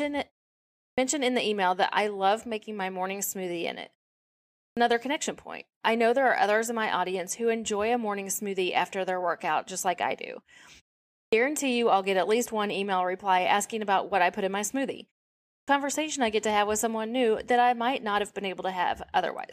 mentioned in the email that I love making my morning smoothie in it. another connection point. I know there are others in my audience who enjoy a morning smoothie after their workout, just like I do. guarantee you I'll get at least one email reply asking about what I put in my smoothie. conversation I get to have with someone new that I might not have been able to have otherwise.